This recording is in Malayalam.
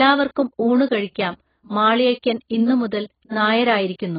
എല്ലാവർക്കും ഊണു കഴിക്കാം മാളിയയ്ക്കൻ ഇന്നു മുതൽ നായരായിരിക്കുന്നു